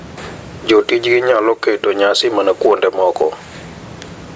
Jotijgi nyalo keto nyasi mana kuonde moko